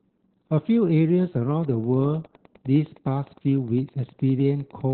a few areas around the world this past few weeks cold